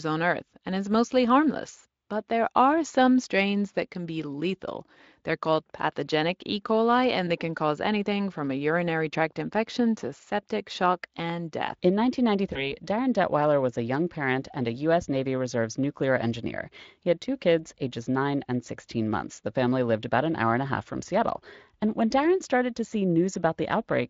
on Earth and is mostly harmless. But there are some strains that can be lethal. They're called pathogenic E. coli, and they can cause anything from a urinary tract infection to septic shock and death. In 1993, Darin Detwiler was a young parent and a U.S. Navy Reserve's nuclear engineer. He had two kids, ages 9 and 16 months. The family lived about an hour and a half from Seattle. And when Darin started to see news about the outbreak,